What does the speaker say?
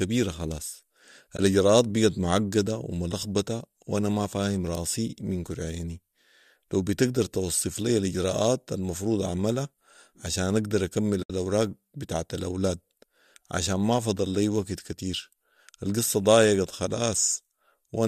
كبيره خلاص الاجراءات بقت معقده وملخبطه وانا ما فاهم راسي من كرعيني لو بتقدر توصف لي الاجراءات المفروض اعملها عشان اقدر اكمل الاوراق بتاعة الاولاد عشان ما فضل لي وكت كتير القصه ضايقت خلاص وانا